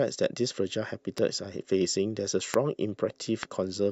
that these fragile habitats are facing there is a strong imperative conserve